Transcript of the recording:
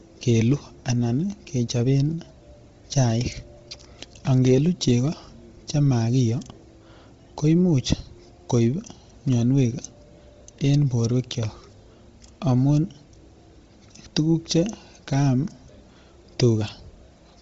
kelu anan kechobe chaik angelu chego chamakiyo koimuch koip mionwek en borwek cho amun tukuk chekaam tuka